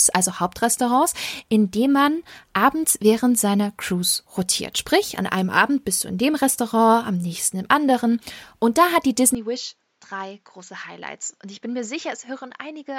also Hauptrestaurants, in denen man abends während seiner Cruise rotiert. Sprich, an einem Abend bist du in dem Restaurant, am nächsten im anderen. Und da hat die Disney Wish drei große Highlights. Und ich bin mir sicher, es hören einige